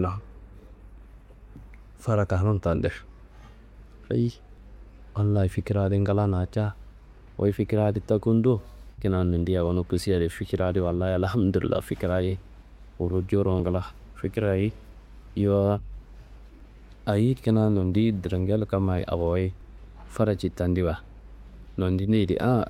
fada kanun tande. Ayi Wallayi fikir adi nglana, ca wuyi fikir adi takundo kina nondiyi awono kusuyia adi fikir Wallayi Alhamdrulla, fikir adi kuru jowuro ngla. Fikirra ayi? Yowo ayi kina nondiyi dringella kammayi awoyi fada jitandiwa nondi ndeyedi? Aa